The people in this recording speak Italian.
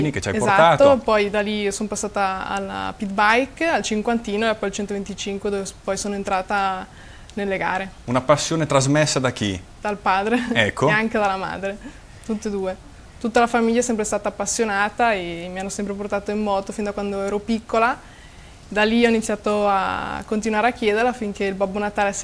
lì, che ci hai esatto, portato. Esatto, poi da lì sono passata alla pit bike, al cinquantino e poi al 125 dove poi sono entrata nelle gare. Una passione trasmessa da chi? Dal padre ecco. e anche dalla madre, tutte e due. Tutta la famiglia è sempre stata appassionata e mi hanno sempre portato in moto fin da quando ero piccola. Da lì ho iniziato a continuare a chiederla finché il Babbo Natale a sei